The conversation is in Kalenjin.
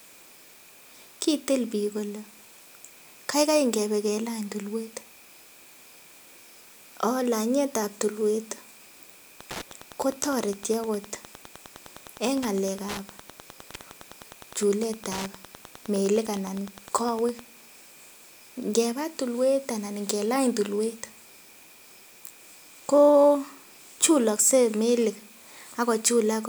kitil bik kole kaigai ingebe kelany tulwet olanyetab tulwet tii kotoreti okot en ngalekab chuletab kowek anan melik. Ngeba tulwet anan ngelany tulwet ko chulokse melik ak kochula